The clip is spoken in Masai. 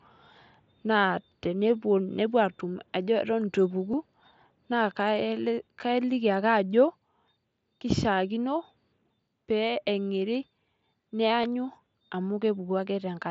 Naa tenepoo nepoo atuum atoon etupukuu naa kaliiki ake ajoo keishakino pee ang'irii neayuu amu kepukuu ake te nkaata